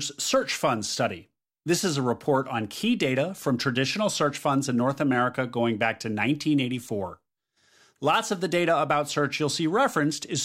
Search Fund Study. This is a report on key data from traditional search funds in North America going back to 1984. Lots of the data about search you'll see referenced is